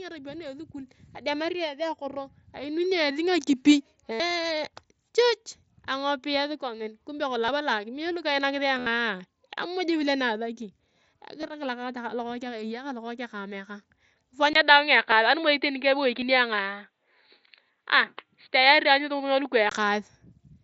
ngaropiyae na esukul kademariang esi akoro kainuniang esi ngakipi hee chuch angopiyasi kongin kumbe kolong abala kime lu kainakis ayongaa imuj vile niasaki egira ka lokokeng ka eyakang ka amekang, kifanya daang ekas ani moi yani keboikini ayongaa a si tayari anyut ngitunga lukang ekaasi.